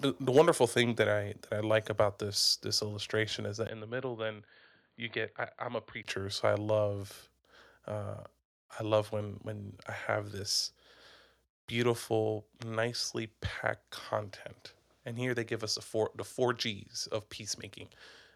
the, the wonderful thing that I that I like about this this illustration is that in the middle then you get I, I'm a preacher, so I love uh I love when when I have this beautiful, nicely packed content. And here they give us the four the four G's of peacemaking.